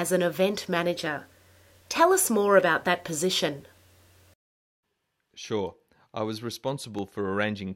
as an event manager. Tell us more about that position. Sure. I was responsible for arranging